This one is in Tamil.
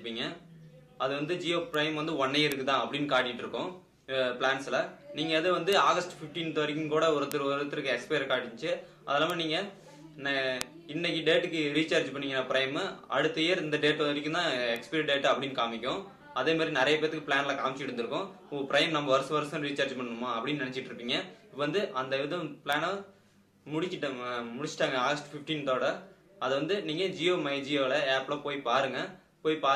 பண்ணியிருப்பீங்க அது வந்து ஜியோ ப்ரைம் வந்து ஒன் இயருக்கு தான் அப்படின்னு காட்டிட்டு இருக்கோம் பிளான்ஸில் நீங்கள் அது வந்து ஆகஸ்ட் ஃபிஃப்டீன்த் வரைக்கும் கூட ஒருத்தர் ஒருத்தருக்கு எக்ஸ்பயர் காட்டிச்சு அது இல்லாமல் நீங்கள் இன்னைக்கு டேட்டுக்கு ரீசார்ஜ் பண்ணீங்கன்னா ப்ரைமு அடுத்த இயர் இந்த டேட் வரைக்கும் தான் எக்ஸ்பைரி டேட் அப்படின்னு காமிக்கும் அதே மாதிரி நிறைய பேருக்கு பிளான்ல காமிச்சுட்டு இருந்திருக்கும் ஓ பிரைம் நம்ம வருஷம் வருஷம் ரீசார்ஜ் பண்ணணுமா அப்படின்னு நினைச்சிட்டு இருப்பீங்க இப்போ வந்து அந்த இது பிளான முடிச்சிட்ட முடிச்சிட்டாங்க ஆகஸ்ட் ஃபிஃப்டீன்த்தோட அதை வந்து நீங்க ஜியோ மை ஜியோல ஆப்ல போய் பாருங்க போய்